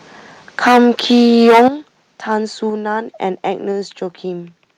Kam Kee Yong Tan Soo Nan and Agnes Joaquim